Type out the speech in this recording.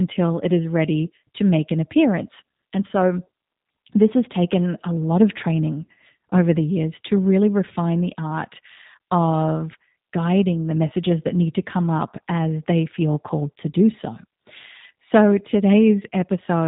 until it is ready to make an appearance. And so this has taken a lot of training over the years to really refine the art of guiding the messages that need to come up as they feel called to do so. So, today's episode